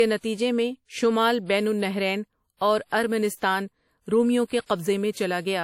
نتیجہ میں شمال بین النہرین اور ارمنستان رومیوں کے قبضے میں چلا گیا۔